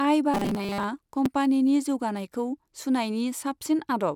आय बारायनाया कम्पानिनि जौगानायखौ सुनायनि साबसिन आदब।